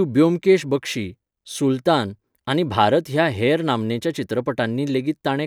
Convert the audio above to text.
ब्योमकेश बक्शी, सुलतान, आनी भारत ह्या हेर नामनेच्या चित्रपटांनी लेगीत ताणें